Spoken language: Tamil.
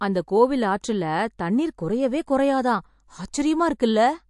அந்த கோவில் ஆற்றில தண்ணிர் குறையவே குறையாத ஆச்சரியமா இருக்குல!